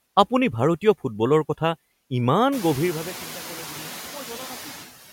আপুনি ভাৰতীয় ফুটবলৰ কথা ইমান গভীৰভাৱে চিন্তা কৰে বুলি মই জনা নাছিলোঁ।